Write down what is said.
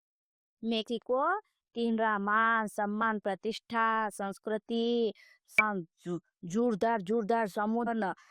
मेक्सिको तीनरामान, सम्मान, प्रतिष्ठा, संस्कृति, सांजूर्दार। जूर्दार समुद्र,